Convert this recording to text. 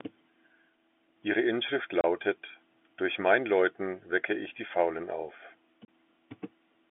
Ihre Inschrift lautet: „Durch mein Läuten wecke ich die Faulen auf“.